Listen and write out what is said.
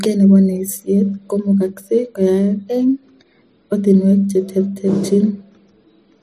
nebo naysiet komugakse koyaak en oatinwek cheterterchin